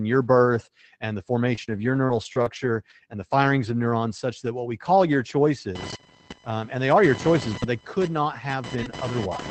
your birth and the formation of your neural structure and the firings of neurons, such that what we call your choices um, and they are your choices, but they could not have been otherwise.